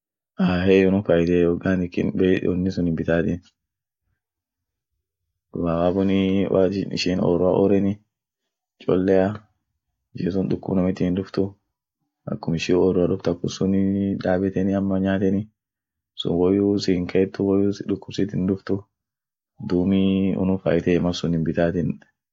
Ahey unum faitiey oganikin bei woni sunin bitatin sababunii woat ishin orrua orreni chollea, ishi sun dukub namintin hin duftu, akum ishin orrua duft akumsun daabeteni ama nyaateni, sun woyu sihinkeetu woyu si dukub siitin duftu, duumi unum faitiey malsunin bitatin.